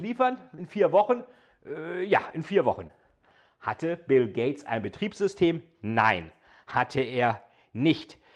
liefern? In vier Wochen? Äh, ja, in vier Wochen. Hatte Bill Gates ein Betriebssystem? Nein, hatte er nicht.